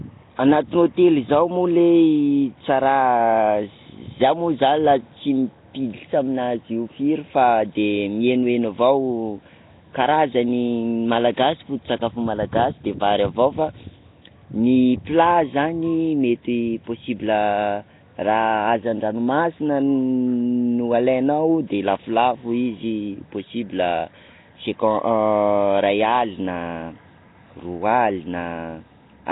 Agnatin'ny hôtely zao moa lehy, tsa raha zah moa zany laha tsy mpilitra amin'azy io firy, fa de mienoeno avao, karazany malagasy foto-tsakafon'ny malagasy de vary avao, fa ny plat zany mety possible raha hazan-dranomasina no alainao de lafolafo izy, possible a cinquan- ray alina roa alina,